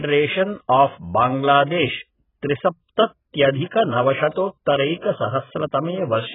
of Bangladesh त्रिसप्तत्यधिकनवशतोत्तरैकसहस्रतमे वर्षे